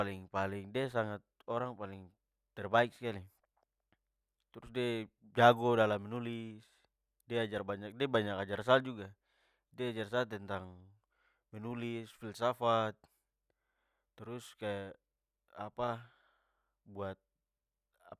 paling-paling de sangat orang paling terbaik skali. Trus de jago dalam menulis, de ajar banyak de banyak ajar sa juga. De ajar sa tentang menulis filsafat trus kaya apa buat